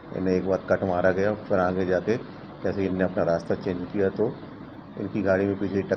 इन्हें एक बार कट मारा गया फिर आगे जाके जैसे इनने अपना रास्ता चेंज किया तो इनकी गाड़ी में पीछे